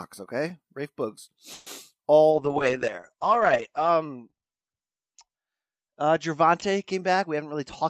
box, okay? Rafe Boogs All the way there. All right. Um, uh, Gervonta came back. We haven't really talked